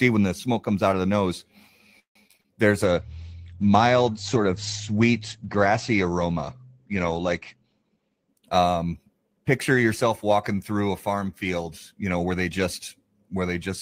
when the smoke comes out of the nose, there's a mild sort of sweet grassy aroma you know like um picture yourself walking through a farm field you know where they just where they just